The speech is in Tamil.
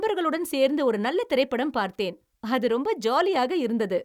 நண்பர்களுடன் சேர்ந்து ஒரு நல்ல திரைப்படம் பார்த்தேன்! அது ரொம்ப ஜாலியாக இருந்தது!